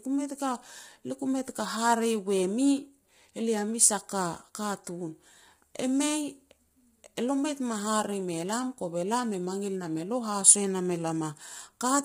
ku mei-lia ku mei taka hare we mi, elia mes a ka-katun." "E mei elo mu mei tama hare we lam, kove lam e mangil nam elo haso e nom elam a ka